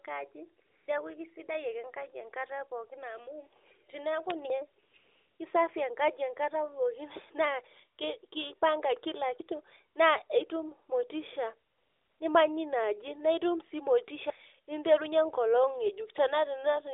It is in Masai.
enkaji neaku isidai ake enkaji enkata pookin amu teneaku ninye kisafi enkaji enkata pookin naa kipanga kila kitu naa itum motisha nimanyie ina aji naa itum sii motisha niterenyue ekolong ngejuk tenaa